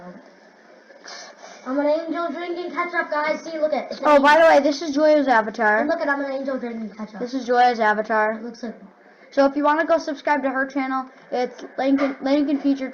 though. I'm an angel drinking ketchup, guys. See, look at it. Oh, by the way, this is Joya's avatar. And look at I'm an angel drinking ketchup. This is Joya's avatar. It looks like... So if you want to go subscribe to her channel, it's Lincoln, Lincoln Feature